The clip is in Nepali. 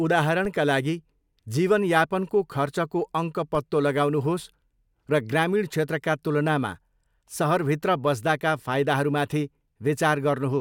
उदाहरणका लागि, जीवनयापनको खर्चको अङ्क पत्तो लगाउनुहोस् र ग्रामीण क्षेत्रका तुलनामा सहरभित्र बस्दाका फाइदाहरूमाथि विचार गर्नुहोस्।